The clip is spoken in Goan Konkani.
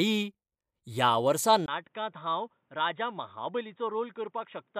आई, ह्या वर्सा नाटकांत हांव राजा महाबलीचो रोल करपाक शकता